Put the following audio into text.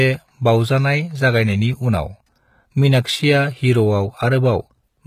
बावजानाय जागायनायनि उनाव, मीनाक्षीआ हीर'आव आरोबाव